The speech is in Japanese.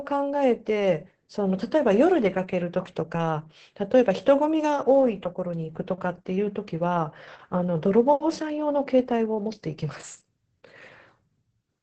考えて、その例えば夜出かける時とか、例えば人混みが多いところに行くとかっていう時は、あの泥棒さん用の携帯を持っていきます。